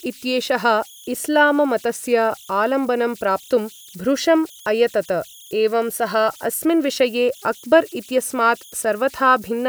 इत्येषः इस्लाम मतस्य आलम्बनं प्राप्तुं भृशम् अयतत, एवं सः अस्मिन् विषये, अकबर् इत्यस्मात् सर्वथा भिन्नः